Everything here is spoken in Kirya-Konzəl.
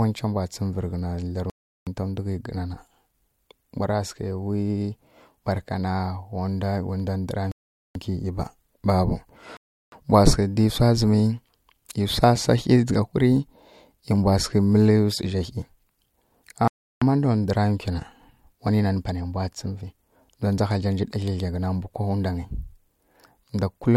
yawancha mbwa tsǝmǝvǝ reghǝna dlaruntwa ndwughi gǝna na mbwara sǝghlu wui barkana wa ndwa ndǝra nkwi ba, babu mbwa sǝghǝ di wsa zǝmi wsa sa dzǝgha whuraɦi e mbwa sǝghǝ mǝli wsuzjaɦi ama ma ndwa ndǝra nkwi na wani nanǝ pane mbwa tsǝmǝvi ndwa ndza haglanji ɗaglagla ghǝna kowane mbwi ndwa kullum